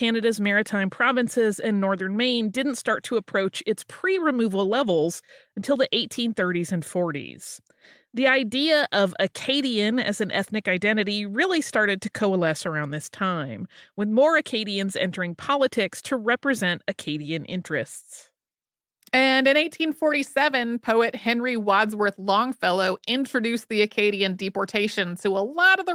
Canada's maritime provinces and northern Maine didn't start to approach its pre removal levels until the 1830s and 40s. The idea of Acadian as an ethnic identity really started to coalesce around this time, with more Acadians entering politics to represent Acadian interests. And in 1847, poet Henry Wadsworth Longfellow introduced the Acadian deportation to a lot of the